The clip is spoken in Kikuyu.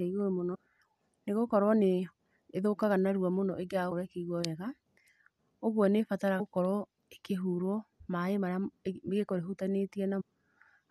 kĩa igũrũ mũno, nĩgũkorwo nĩĩthũkaga narua mũno ĩngĩaga gũkorwo ĩkĩigwo wega, ũguo nĩĩbataraga gũkorwo ĩkĩhurwo maaĩ marĩa ĩngĩkorwo ĩhutanĩtie namo,